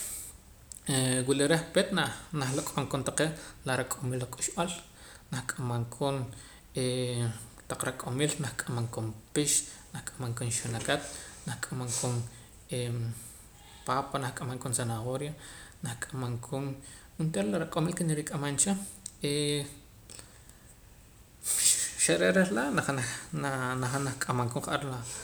wula reh peet nah nahloq'om taqee' la riq'omil la k'uxb'al nah k'amam koon ee taq riq'omil nah k'amam koon pix nah k'amam koon xunakat nahk'amam koon papa nahk'amam koon zanahoria nahk'amam koon onteera la riq'omil ke nirik'amam cha e xare' reh laa' najam naa najaam nahk'amam koon ja'ar la